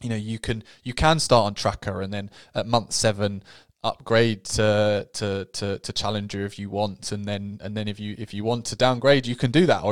you know you can you can start on tracker and then at month 7 upgrade to, to to to challenger if you want and then and then if you if you want to downgrade you can do that or